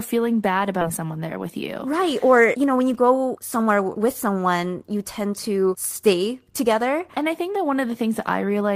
feeling bad about someone there with you. Right. Or, you know, when you go somewhere with someone, you tend to stay together. And I think that one of the things that I realized